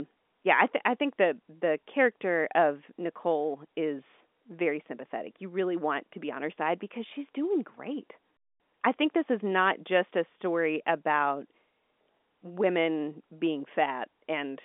yeah, I, th- I think the the character of Nicole is very sympathetic. You really want to be on her side because she's doing great. I think this is not just a story about women being fat and